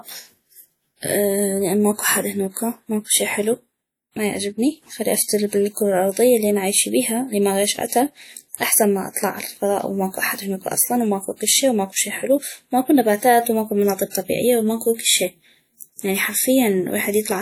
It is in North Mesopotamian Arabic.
لان ماكو احد هنوك ماكو شي حلو ما يعجبني خلي افتل بالكرة الأرضية الي انا عيشي بيها الي ما غيشعتا احسن ما اطلع عل فضاء وماكو احد هنوك اصلا وماكو كشي وماكو شي حلو وماكو نباتات وماكو مناظر طبيعية وماكو كشي يعني حرفياً ويحد يطلع